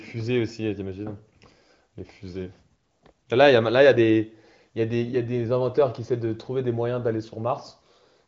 fusées aussi, t'imagines? Les fusées. Là, il y a, là, il y a des, Il y a des, il y a des inventeurs qui essaient de trouver des moyens d'aller sur Mars.